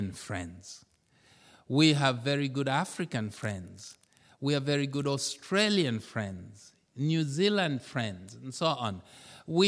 friends. We have very good African friends. We have very good Australian friends, New Zealand friends, and so on. We